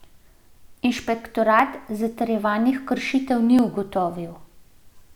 Inšpektorat zatrjevanih kršitev ni ugotovil.